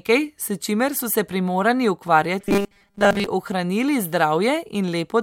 Nekaj, s čimer so se primorani ukvarjati, da bi ohranili zdravje in lepo